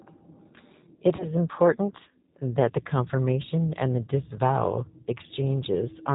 It is important that the confirmation and disavowal exchanges are